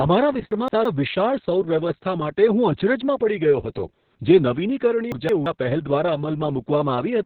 અમારા વિસ્તારમાં વિશાળ સૌર વ્યવસ્થા માટે હું અચરજમાં પડી ગયો હતો, જે નવીનીકરણીય ઊર્જા પહેલ દ્વારા અમલમાં મૂકવામાં આવ્યાં